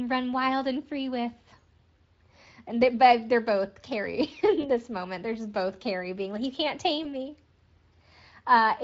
run wild and free with. And they, but they're both Carrie in this moment. They're just both Carrie being like, you can't tame me. Uh,